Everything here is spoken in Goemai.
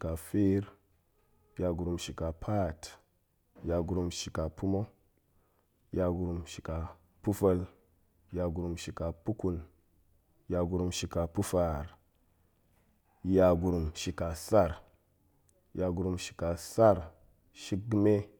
feer, yagurum shika paat, yagurum shika pa̱ma̱, yagurum shika pa̱vel, yagurum shika pukun, yagurum shika pa̱faar, yagurum shika sar, yagurum shika sar shik ga̱me,